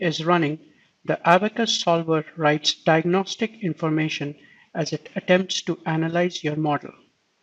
is running, the Abaqus solver writes diagnostic information as it attempts to analyze your model.